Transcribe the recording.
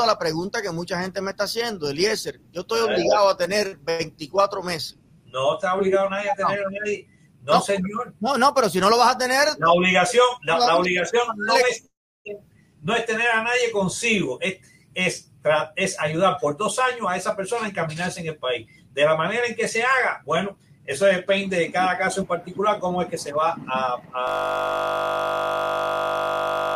a la pregunta que mucha gente me está haciendo, Eliezer. Yo estoy obligado a tener 24 meses. No está obligado nadie a tener nadie no, señor. No, no, pero si no lo vas a tener. La obligación, la, obligación no es, tener a nadie consigo, es, es, es ayudar por dos años a esa persona a encaminarse en el país. De la manera en que se haga, bueno, eso depende de cada caso en particular, cómo es que se va a, patrocinador